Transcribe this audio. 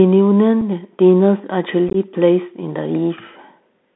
reunion dinners actually place in the eve